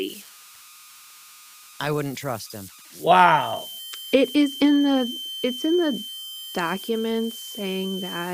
I wouldn't trust him. Wow. It is in the, it's in the documents saying that,